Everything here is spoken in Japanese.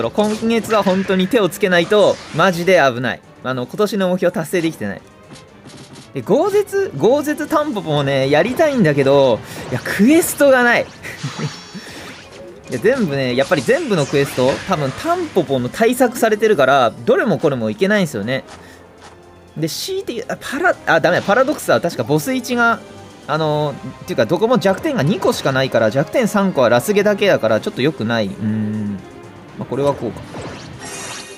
ろ今月は本当に手をつけないと、マジで危ない。あの、今年の目標達成できてない。で、豪絶豪絶タンポポもね、やりたいんだけど、いや、クエストがない。や全部ねやっぱり全部のクエスト多分タンポポの対策されてるからどれもこれもいけないんですよねで C t てうパラあダメパラドクスは確かボス1があのー、っていうかどこも弱点が2個しかないから弱点3個はラスゲだけだからちょっと良くないうんまあ、これはこうか